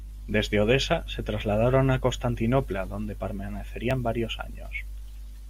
Desde Odesa, se trasladaron a Constantinopla, donde permanecerían varios años.